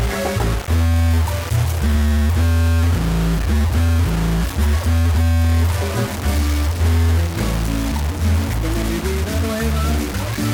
toma mi vida nueva, antes